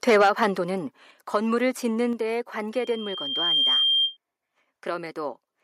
철퇴와 환도는 건물을 짓는 데에 관계된 물건도 아니다. 그럼에도